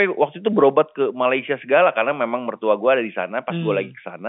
waktu itu berobat ke Malaysia segala karena memang mertua gue ada di sana pas hmm. gue lagi ke sana